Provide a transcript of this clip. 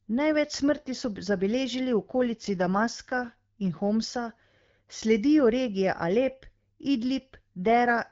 Največ smrti so zabeležili v okolici Damaska in Homsa, sledijo regije Alep, Idlib, Dera